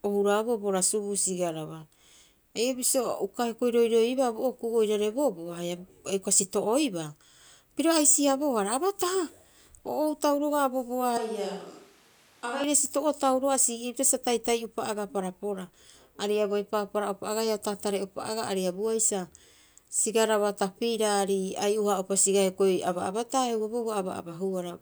o huraaboo bo rasubuu sigaraba. Ee bisio uka hioko'i roiroiiba bo okuu oirare boboa haia uka sito'oibaa, piro aisiabohara.'Abataha, o outau roga'a boboa haia, aga'ire sito'otau roga'a sii'epita sa, taitai'uropa agaa paraporaa, ariabuai paapara'upa agaa haia o taatare'upa aga ariabuai sa sigaraba tapiraarii, ai'o- haa'upa sigaa hioko'i aba'abataa heuaaboo ua aba'abahuara,